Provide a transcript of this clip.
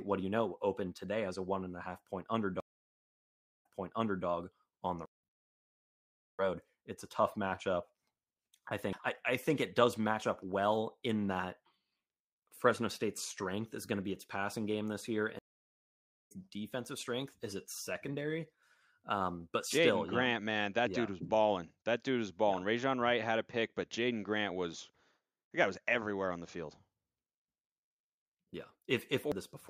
what do you know, opened today as a one and a half point underdog on the road. It's a tough matchup. I think I, I think it does match up well in that Fresno State's strength is going to be its passing game this year, and defensive strength is its secondary. Um, but still, still, Grant, yeah. man, that yeah. dude was balling. That dude was balling. Yeah. Rejzohn Wright had a pick, but Jaden Grant was the guy was everywhere on the field. Yeah, if if this before